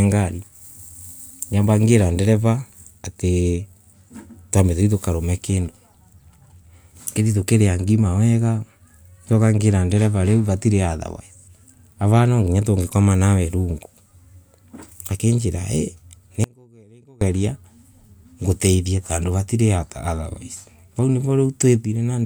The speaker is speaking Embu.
ngari. ngiamba ngira dereva atii twambe nu tukarume kindu. Tukithie tukima ngima weega. Ngiuka ngira dereva riu vatiri otherwise. Ava riu nitungikoma nawerungu. akinjira ii ningugeria nguteithie tondu vatiri otherwise. Vau nivo riu twathire na